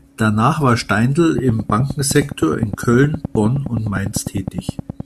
Danach war Steindl im Bankensektor in Köln, Bonn und Mainz tätig.